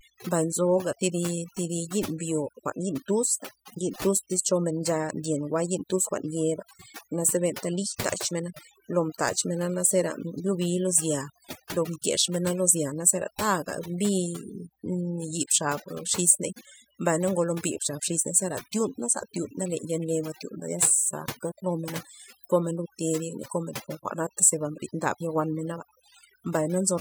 Mbay nzoga thi dib thi di yi'n mbyo jwa'n yi'n tusta, yi'n tus tyz chomen ncha ndyen ncha yi'n tus jwa'n yeba naze benta lij taxmena lo mdaxmena na zera yubin lo zi'a lo mkexmena lo zi'a nazera taga mbiy yib xab xis ney, mbay ngolo mbi xap xis ney zera tyuna- tyuna len yen leba tyuna zyasa gad numena komen lud ted yekney komen jwa'na ze brid ndab ya jwa'n men naba, mbay nzo